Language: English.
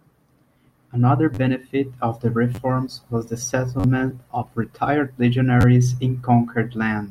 Another benefit of the reforms was the settlement of retired legionaries in conquered land.